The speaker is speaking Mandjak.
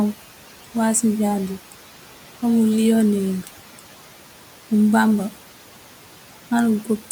uwas inji jáaţ udi: kom uliyon ink, di umbamba, ŋal ukopёţaţ